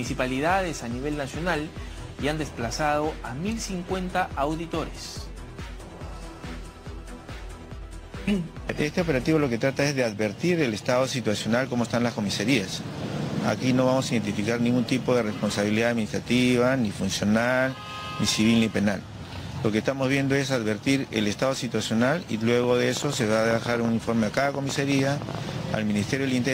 municipalidades a nivel nacional, y han desplazado a 1.050 auditores. Este operativo lo que trata es de advertir el estado situacional, cómo están las comisarías. Aquí no vamos a identificar ningún tipo de responsabilidad administrativa, ni funcional, ni civil, ni penal. Lo que estamos viendo es advertir el estado situacional y luego de eso se va a dejar un informe a cada comisaría, al Ministerio del